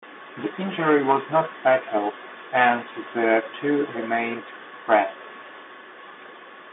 The injury was not fatal, and the two remained friends.